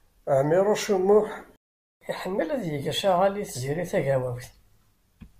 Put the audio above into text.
Ɛmiṛuc U Muḥ iḥemmel ad yeg acaɣal i Tiziri Tagawawt.